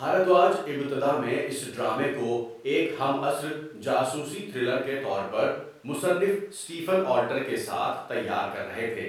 بھاردواج ابتدا میں اس ڈرامے کو ایک ہم عصر جاسوسی تھرلر کے طور پر مصنف اسٹیفن آلٹر کے ساتھ تیار کر رہے تھے۔